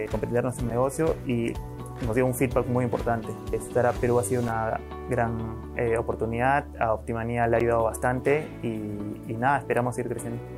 comprender nuestro negocio y nos dio un feedback muy importante. Estar a Perú ha sido una gran eh, oportunidad, a Optimanía le ha ayudado bastante y, y nada, esperamos ir creciendo.